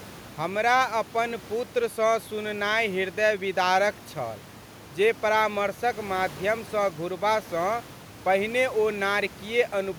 हमरा अपन पुत्रसँ सुननाइ हृदयविदारक छल जे परामर्शक माध्यमसँ घुरबासँ पहिने ओ नारकीय